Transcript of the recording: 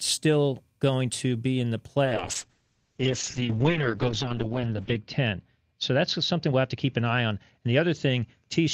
still going to be in the playoff if the winner goes on to win the Big Ten? So that's something we'll have to keep an eye on. And the other thing,